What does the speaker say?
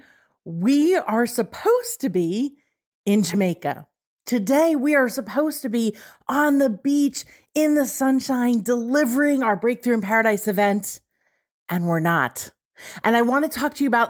we are supposed to be in Jamaica. Today, we are supposed to be on the beach in the sunshine delivering our Breakthrough in Paradise event, and we're not. And I want to talk to you about